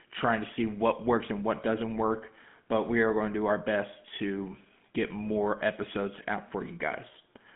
trying to see what works and what doesn't work. But we are going to do our best to get more episodes out for you guys.